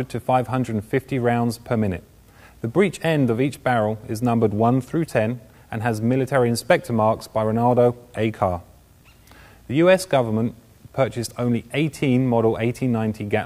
to 550 rounds per minute. The breech end of each barrel is numbered 1 through 10 and has military inspector marks by Ronaldo ACAR. The US government purchased only 18 model 1890 Gatling